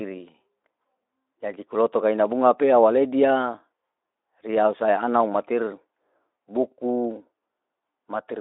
jadi kuloto kauna bunga pea waleidia, riya sayang ana umatir buku, matir